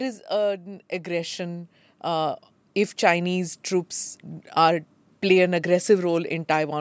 is an aggression, uh, if Chinese troops are play an aggressive role in Taiwan?